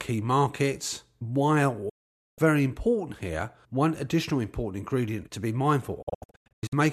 key markets. While very important here, one additional important ingredient to be mindful of is making